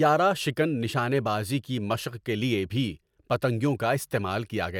طَیّارَہ شکن نشانے بازی کی مشق کے لیے بھی پتنگیوں کا استعمال کیا